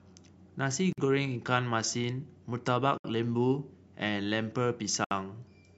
Nasi Goreng Ikan Masin Murtabak Lembu and Lemper Pisang